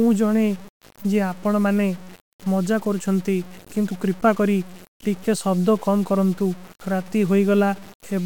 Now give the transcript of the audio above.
ଜନେ ଜୀ ଆପନ ମାନେ ମଜା କରୁଛଂତୀ କିଂଦୁ କ୍ରିପା କରୀ ଟିକେ ସବ୍ଦୋ। କାମ କରଂତୁ ରାତୀ ହୋଈ ଗଳା